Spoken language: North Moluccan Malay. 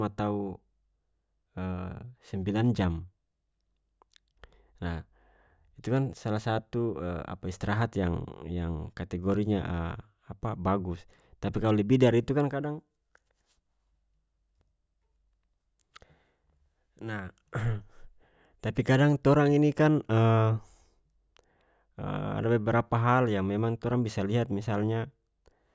atau sembilan jam nah itu kan salah satu apa istrahat yang-yang kategorinya apa bagus tapi kalu lebih dari itu kan kadang nah tapi kadang torang ini kan ada beberapa hal yang memang torang bisa lihat misalnya.